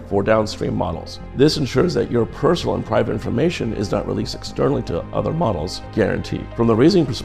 for downstream models. This ensures that your personal and private information is not released externally to other models, guaranteed. From the reasoning